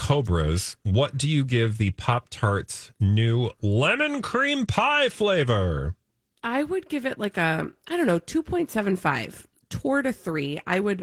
cobras, what do you give the Pop Tarts new lemon cream pie flavor? I would give it like a, I don't know, 2.75 toward a three. I would